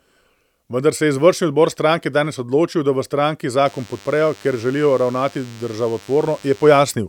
Vendar se je izvršni odbor stranke danes odločil, da v stranki zakon podprejo, ker želijo ravnati državotvorno, je pojasnil.